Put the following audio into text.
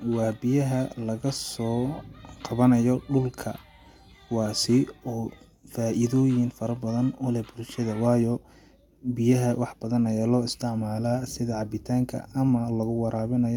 waa biyaha lagasoo qawanayo dhulka kuwaasi oo faaidoyin fara badan uleh bulshada waayo biyaha wax badan ayaa loo isticmalaa sida cabitanka ama lagu warabinayo